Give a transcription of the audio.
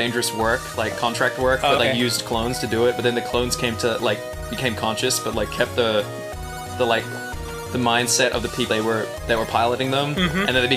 dangerous work, like contract work, oh, okay. like used clones to do it. But then the clones came to like became conscious, but like kept the the like the mindset of the people they were that were piloting them, mm-hmm. and then they